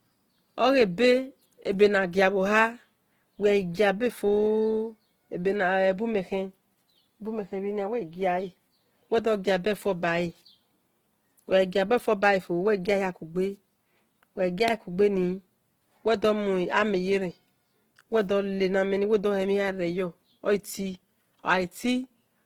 Ebe ebeniqavoa weaje befio ooo abumihi abumihi ven weiqae wedoqebefio bae weaeqebefiu baefio weiqehivoqeb weiqeuqen wedumoamiyara medulanmi weduhomihirere yo obi oaiti